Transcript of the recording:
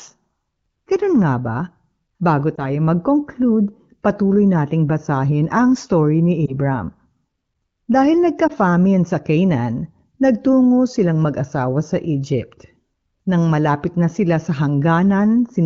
Ganun nga ba? Bago tayo mag-conclude, patuloy nating basahin ang story ni Abram. Dahil nagka-famine sa Canaan, nagtungo silang mag-asawa sa Egypt. Nang malapit na sila sa hangganan,